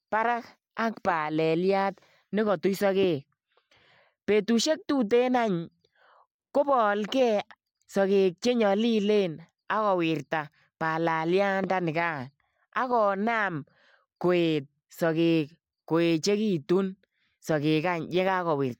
barak ak paleliat negatich sogek. Betusiek tuten any kopalge sogek che nyalilen ak kowirta palaliatndanigan ak konam koet sogek koechegitun sogel any ye kagowirta